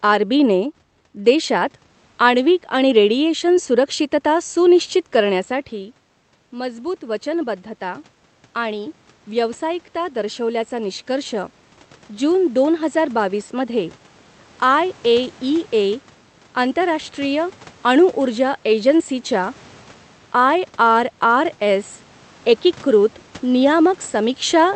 एईआरबीने देशात आण्विक आणि रेडिएशन सुरक्षितता सुनिश्चित करण्यासाठी मजबूत वचनबद्धता आणि व्यावसायिकता दर्शवल्याचा निष्कर्ष, जून, दोन हजार बावीस मध्ये आयएईए आंतरराष्ट्रीय अणू ऊर्जा एजन्सी च्या आयआरआरएस एकीकृत नियामक समीक्षा